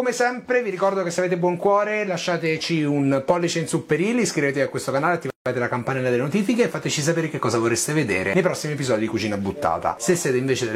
come sempre vi ricordo che se avete buon cuore lasciateci un pollice in su per il, iscrivetevi a questo canale, attivate la campanella delle notifiche e fateci sapere che cosa vorreste vedere nei prossimi episodi di Cucina Buttata. Se siete invece delle